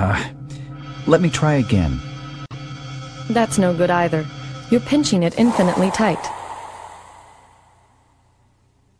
uh, let me try again. That's no good either. You're pinching it infinitely tight.